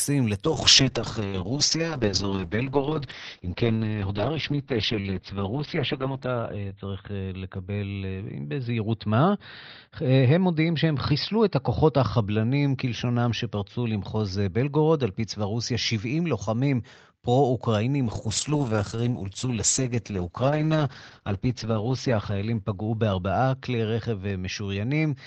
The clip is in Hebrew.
רוסים, לתוך שטח אה, רוסיה באזור בלגורוד. אם כן, הודעה רשמית של צבא רוסיה, שגם אותה צריך לקבל בזהירות מה. הם מודיעים שהם חיסלו את הכוחות החבלנים, כלשונם, שפרצו למחוז בלגורוד. על פי צבא רוסיה, 70 לוחמים. פרו-אוקראינים חוסלו ואחרים אולצו לסגת לאוקראינה. על פי צבא רוסיה, החיילים פגעו בארבעה כלי רכב אה, משוריינים